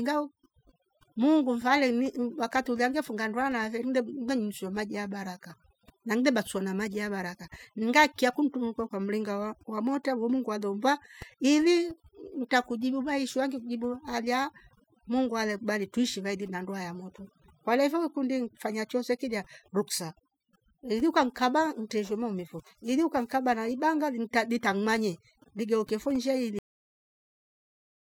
mungu vale ni uvaka tolia nge funga ndwa nave nge ngem- ngemshoo maji ya baraka mangeb bakshwe na maji ya baraka ningakia kuntum kwa mlenga wa wamotavo mungu walomba ivi ntakujibu vaishwa ngi kujibu alia mungu ale kubali tuishi vaili na ndua yamoto kwa levu kundi fanya chosokilia ruksa iru kamkaba uteshuva mefo iliu kankaba na ibangali ntabita mmnaye digirekoia fo nshai inita